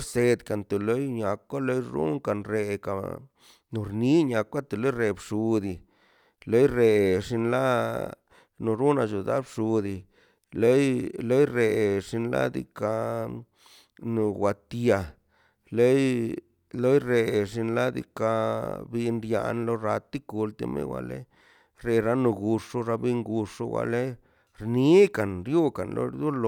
lorsetkaꞌ tonlei nia kolo xunkaꞌ reka norninia kwato lo rebxude ḻe xebe xllin ḻa noruna noda bxudi ḻei ḻerree xllin ḻa diikaꞌ bin bia no wa tía ḻei ḻerree xllin ḻa diikaꞌ bin bia lo ratikul timiwa ḻe rerrano guxo xa bin guxo wa ḻe xnikan diokan dol-